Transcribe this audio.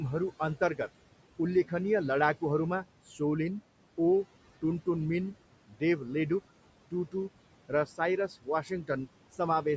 नियमहरूअन्तर्गत उल्लेखनीय लडाकुहरूमा So Lin O, Tun Tun Min, Dave Leduc, Too Too र Cyrus Washington समावेश